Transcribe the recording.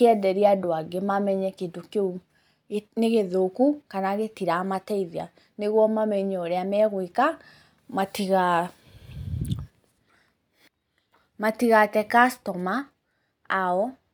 makĩenderia andũ angĩ mamenye kĩndũ kĩu nĩ gĩthũku kana gĩtiramateithia nĩgũo mamenye ũrĩa megwĩka matigate customer ao